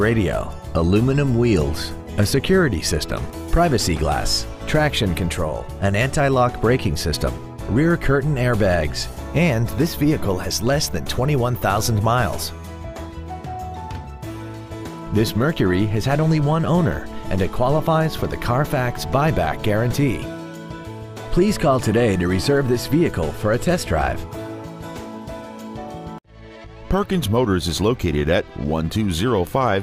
radio, aluminum wheels, a security system, privacy glass, traction control, an anti-lock braking system, rear curtain airbags, and this vehicle has less than 21,000 miles. This Mercury has had only one owner and it qualifies for the Carfax buyback guarantee. Please call today to reserve this vehicle for a test drive. Perkins Motors is located at 1205